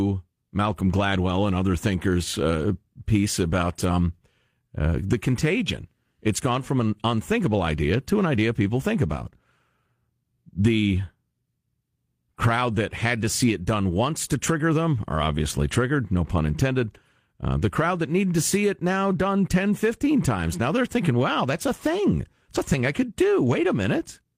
Malcolm Gladwell and other thinkers uh, piece about um, uh, the contagion. It's gone from an unthinkable idea to an idea people think about. The crowd that had to see it done once to trigger them are obviously triggered, no pun intended. Uh, the crowd that needed to see it now done 10, 15 times, now they're thinking, wow, that's a thing. It's a thing I could do. Wait a minute.